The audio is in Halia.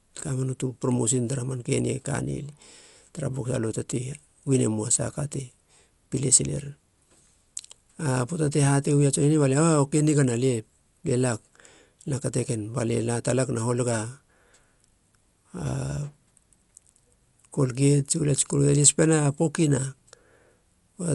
kamenu töa u promosin tara mankeni e kanei li, nonei tara poata alu e tatei winemou sahaka te pile sileren. Poata te hatei ui a tson eni okei lie, lie lag na kategen balie latalag na holiga u kolget ats huol ats kolget lie i spen a pokina